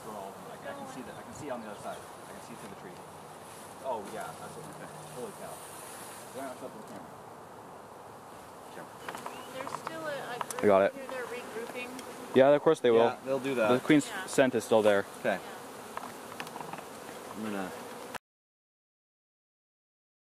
all I, can see that. I can see on the other side. I can see through the tree. Oh yeah, that's what we okay. Holy cow. Yeah, that's up to the camera. Camera. still a, a group I got it. they're regrouping. Yeah, of course they will. Yeah, they'll do that. The queen's yeah. scent is still there. Okay. Yeah. I'm gonna direction